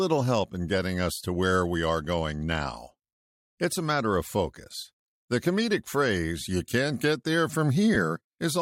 little help in getting us to where we are going now. It's a matter of focus. The comedic phrase, you can't get there from here, is